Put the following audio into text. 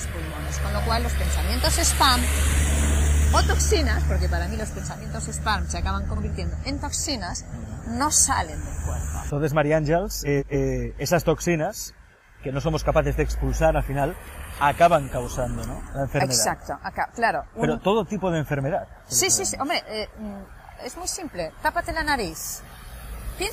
pulmones, con lo cual los pensamientos spam o toxinas, porque para mí los pensamientos spam se acaban convirtiendo en toxinas, no salen del cuerpo. Entonces, María Ángels, eh, esas toxinas que no somos capaces de expulsar al final acaban causando, ¿no? La enfermedad. Exacto, claro. Pero todo tipo de enfermedad. Sí, sí, sí, hombre, eh, mm, es muy simple. Tápate la nariz. Piensa